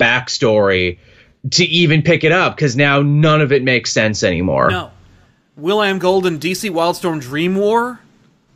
backstory to even pick it up because now none of it makes sense anymore. No. Will I am Golden DC Wildstorm Dream War?